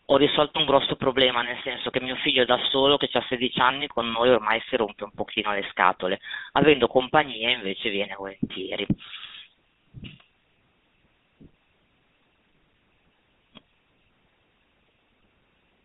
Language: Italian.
ho risolto un grosso problema, nel senso che mio figlio da solo, che ha 16 anni, con noi ormai si rompe un pochino le scatole. Avendo compagnia invece viene volentieri.